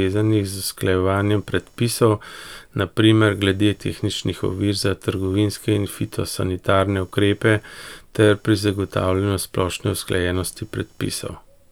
povezanih z usklajevanjem predpisov, na primer glede tehničnih ovir za trgovinske in fitosanitarne ukrepe, ter pri zagotavljanju splošne usklajenosti predpisov.